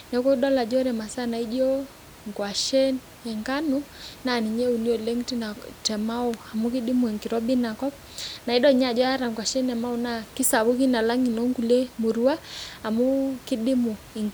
Neeku idol ajo ore masaa naijo nkwashen, enkanu, naa ninye euni oleng te Mao, amu kidimu enkirobi inakop, na idol nye ajo ore nkwashen e Mao naa kisapukin alang nonkulie murua, amu kidimu